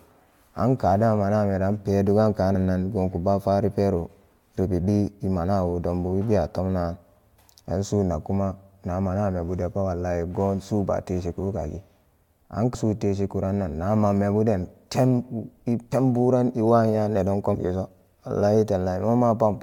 an kada manameran pedugan kananan goku ba fari pero ribibi e manawo donbu ebewa tom nagan ansunagkuma na manamebude pat wallahi gosubateshiku kagi ankan suteshikuran namanmebu etem-tem buran ke wa nya nedon komku keso wallahi tallahi momapa